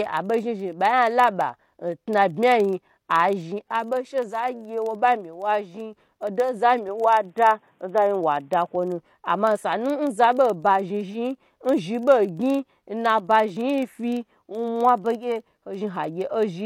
abo zhi zhi baya laba n kna bmayi azhi abo she zhagyin wo ba miwa zhi odoza ba mi wada wa da kwonn ama osanu zabo ba zhi zhi yi nzhi bo nnaba za yifi nmwa bugye azhi agyi ozhiyi